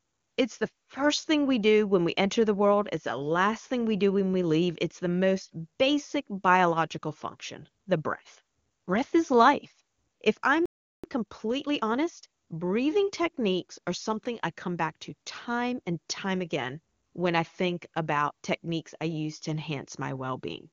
it's the first thing we do when we enter the world, it's the last thing we do when we leave. It's the most basic biological function, the breath. Breath is life. If I'm completely honest, Breathing techniques are something I come back to time and time again when I think about techniques I use to enhance my well being.